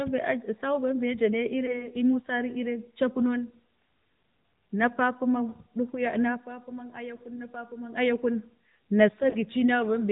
bembe sau bembe ji mo ivia-ii musari capunon, na papumon əuhiwanm, na papuman ayaku, na papuman ayaku, na sagi cinak bembee